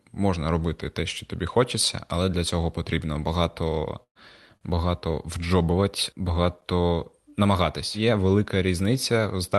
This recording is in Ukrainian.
можна робити те, що тобі хочеться, але для цього потрібно багато багато вджобувати, багато намагатись. Є велика різниця в